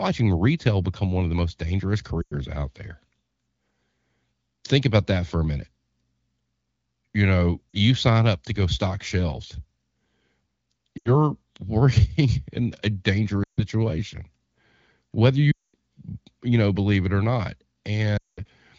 watching retail become one of the most dangerous careers out there. Think about that for a minute. You know, you sign up to go stock shelves. You're working in a dangerous situation. Whether you you know, believe it or not. And